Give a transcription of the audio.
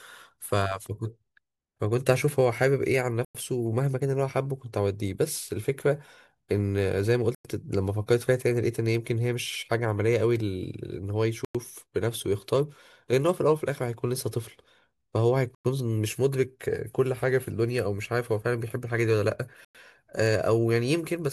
ف... فكنت فكنت هشوف هو حابب إيه عن نفسه ومهما كان اللي هو حابه كنت هوديه بس الفكرة ان زي ما قلت لما فكرت فيها تاني لقيت ان يمكن هي مش حاجه عمليه قوي ل- ان هو يشوف بنفسه ويختار لان هو في الاول وفي الاخر هيكون لسه طفل فهو هيكون مش مدرك كل حاجه في الدنيا او مش عارف هو فعلا بيحب الحاجه دي ولا لا آه، او يعني يمكن